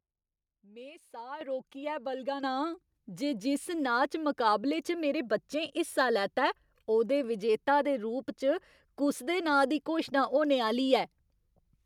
में साह् रोकियै बलगा ना आं जे जिस नाच मकाबले च मेरे बच्चें हिस्सा लैता ऐ, ओह्दे विजेता दे रूप च कुस दे नांऽ दी घोशना होने आह्‌ली ऐ।